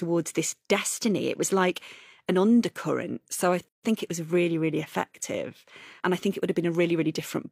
towards this destiny. It was like an undercurrent. So I think it was really, really effective. And I think it would have been a really, really different